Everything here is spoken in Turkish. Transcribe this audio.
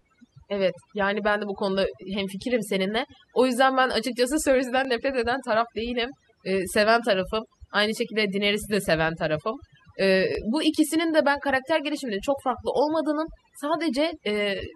Evet, yani ben de bu konuda hemfikirim seninle. O yüzden ben açıkçası Cersei'den nefret eden taraf değilim. Ee, seven tarafım. Aynı şekilde Daenerys'i de seven tarafım. Ee, bu ikisinin de ben karakter gelişiminin çok farklı olmadığının sadece e,